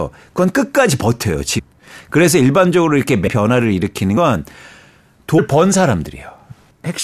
그건 끝까지 버텨요, 집은. 그래서 일반적으로 이렇게 변화를 일으키는 건 돈을 번 사람들이에요.